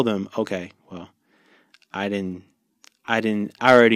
them, okay, well, I didn't I didn't I already